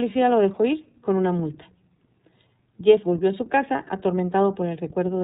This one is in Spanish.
policía lo dejó ir con una multa. Jeff volvió a su casa atormentado por el recuerdo